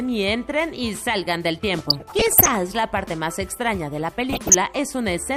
y entren y salgan del tiempo. Quizás la parte más extraña de la película es una escena